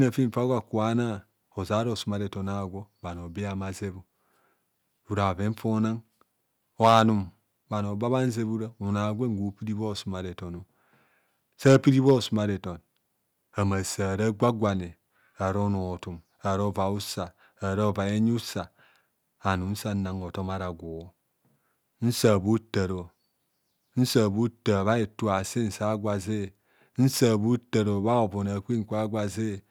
a'gwo bhano be ama zebho ora bhoven fabhona anum bhanor ba–bhanzeb ora onoagwen gwo piri bhosumareton sapiri bha osuma reton ama sa ra gwagwane. ara onortum. ara ovai usa. ara ovai enya usa anum nsana hotom ara gwo nsan bhotar nsan bhotar bha hetu asen sa gwo aze